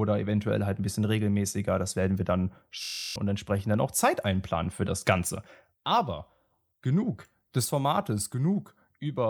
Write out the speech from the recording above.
oder eventuell halt ein bisschen regelmäßiger. Das werden wir dann schauen und entsprechend dann auch Zeit einplanen für das Ganze. Aber genug des Formates, genug über